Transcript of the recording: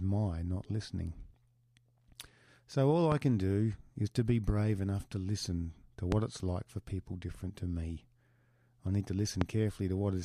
my not listening. So all I can do is to be brave enough to listen to what it's like for people different to me. I need to listen carefully to what is